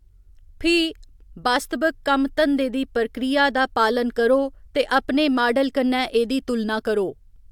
फ्ही, वास्तवक कम्म धंदे दी प्रक्रिया दा पालन करो ते अपने माडल कन्नै एह्‌‌‌दी तुलना करो।